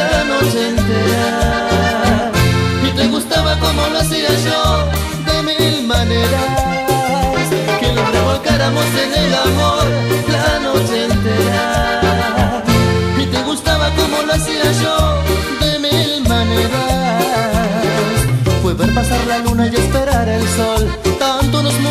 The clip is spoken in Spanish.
la noche entera. Y te gustaba como lo hacía yo, de mil maneras. Que nos revolcáramos en el amor. la luna y esperar el sol. Tanto nos